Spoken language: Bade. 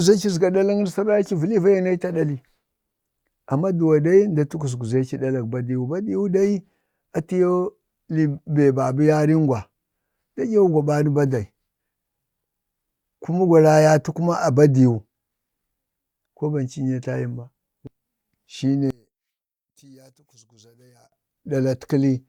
za aci azga ɗalaŋ aci vəli vayaŋ na aci ta ddi, amadu wa dai nda tə kuzguze ci ɗalak badiiwa, badiiwu atiyoo be babə yaringa, nda nyawuwa ɓa badale, kuma wu rayatu a badiiwa. ko ban cinye time ba? shine tii yaye tə kuzguza ɗalatkəl; shine